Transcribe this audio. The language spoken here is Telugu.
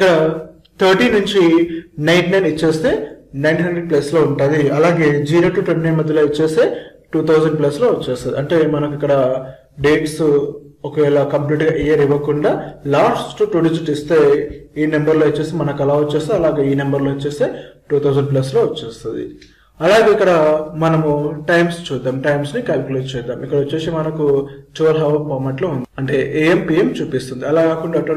ఇక్కడ థర్టీ నుంచి నైన్ నైన్ ఇచ్చేస్తే నైన్టీన్ హండ్రెడ్ ప్లస్లో ఉంటుంది అలాగే జీరో టు ట్వంటీ నైన్ మధ్యలో ఇచ్చేస్తే టూ థౌజండ్ ప్లస్లో వచ్చేస్తుంది అంటే మనకి ఇక్కడ డేట్స్ ఒకవేళ కంప్లీట్గా ఇయర్ ఇవ్వకుండా లాస్ట్ టూ డిజిట్ ఇస్తే ఈ నెంబర్లో వచ్చేసి మనకు అలా వచ్చేస్తే అలాగే ఈ నెంబర్లో వచ్చేస్తే టూ థౌజండ్ ప్లస్లో వచ్చేస్తుంది అలాగే ఇక్కడ మనము టైమ్స్ చూద్దాం టైమ్స్ ని క్యాలిక్యులేట్ చేద్దాం ఇక్కడ వచ్చేసి మనకు చోర్ హవర్ ఫార్మాట్ లో ఉంది అంటే ఏఎం పిఎం చూపిస్తుంది అలా కాకుండా